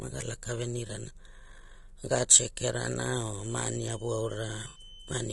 maga laka venirana ga cheke rana or ma ani alu aura ma ani